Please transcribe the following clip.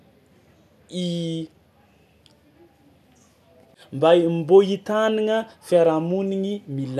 mba i- mbô itagnana fiarahamonigny